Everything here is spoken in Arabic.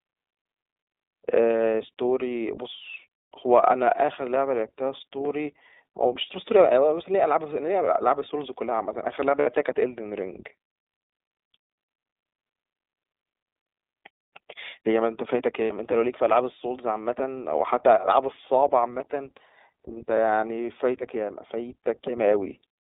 آه، ستوري بص هو انا اخر لعبه لعبتها ستوري هو مش ستوري أوي، بس ليه العاب ليه العاب سولز كلها عامه اخر لعبه لعبتها كانت Elden Ring هي ما انت فايتك ياما انت لو ليك في العاب السولز عامه او حتى العاب الصعبه عامه انت يعني فايتك ياما فايتك ياما قوي